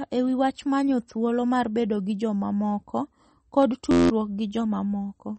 e wi wach manyo thuolo mar bedo gi jomamoko kod tudruok gi jomamoko.